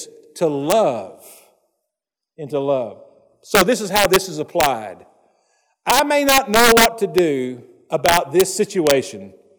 to love into love. So, this is how this is applied. I may not know what to do about this situation,